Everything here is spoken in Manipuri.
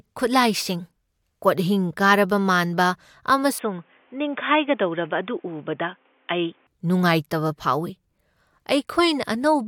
ꯈꯨꯠꯂꯥꯏꯁꯤꯡ, ꯀꯣꯠꯍꯤꯡ ꯀꯥꯔꯕ ꯃꯥꯟꯕ ꯑꯃꯁꯨꯡ ꯅꯤꯡꯈꯥꯢꯒꯗꯧꯔꯕ ꯑꯗꯨ ꯎꯕꯗ ꯑꯩ ꯅꯨꯡꯉꯥꯢꯇꯕ ꯐꯥꯎꯏ꯫ ꯑꯩꯈꯣꯏꯅ ꯑꯅꯧꯕ